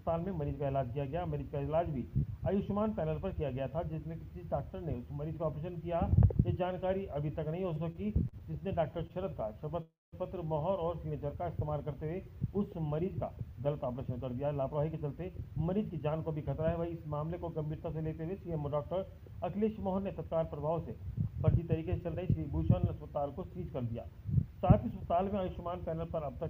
अस्पताल में मरीज का इलाज किया गया मरीज का इलाज भी आयुष्मान पैनल पर किया गया था जिसमें किसी डॉक्टर ने उस मरीज का ऑपरेशन किया ये जानकारी अभी तक नहीं हो सकी जिसने डॉक्टर शरद का शपथ पत्र मोहर और सिग्नेचर का इस्तेमाल करते हुए उस मरीज का गलत ऑपरेशन कर दिया लापरवाही के चलते मरीज की जान को भी खतरा है वही इस मामले को गंभीरता से लेते हुए सीएम डॉक्टर अखिलेश मोहन ने तत्काल प्रभाव से बढ़ती तरीके से चल रही श्री भूषण अस्पताल को सीज कर दिया साथ ही अस्पताल में आयुष्मान पैनल पर अब तक